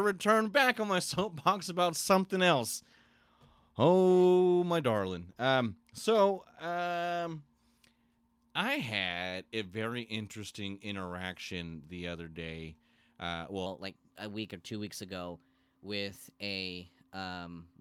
return back on my soapbox about something else oh my darling um so um I had a very interesting interaction the other day. Uh, well, like a week or two weeks ago, with a um,